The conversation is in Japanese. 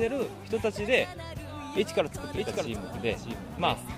でる人たちで一から作ってきたチームなんでまあ